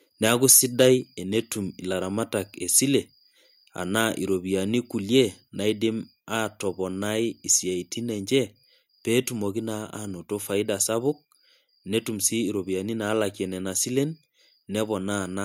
.neeku sidai tenetum ilaramatak esile enaa ropiyiani kulie niadim aatoponai siatin enche pee etumoki anoto faida sapuk netum sii ropiyiani naalaki ena kuliesilen ,neponaa naa